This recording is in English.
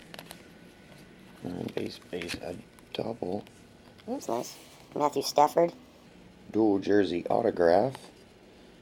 base base a double that's nice. Matthew Stafford, dual jersey autograph,